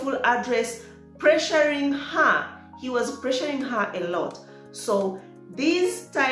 full address, pressuring her he was pressuring her a lot. So these type